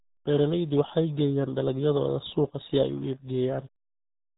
Beeraleydu waxay geeyaan dalagyadooda suuqa si ay u iibgeeyaan.